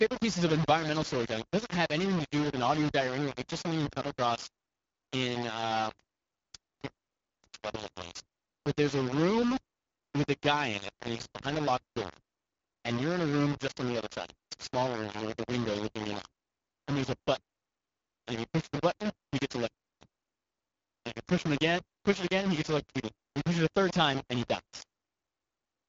favorite pieces of environmental storytelling doesn't have anything to do with an audio diary or anything. It's just something you come across in um, I forget which which level it was, but there's a room with a guy in it, and he's behind a locked door, and you're in a room just on the other side of him. It's a small room with a window looking in on him, and there's a button, and if you push the button, he gets electrocuted, and if you push him again, push it again, he gets electrocuted, and you push it a third time, and he dies.